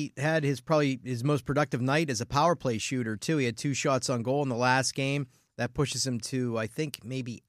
had his probably his most productive night as a power play shooter too. He had two shots on goal in the last game. That pushes him to, I think, maybe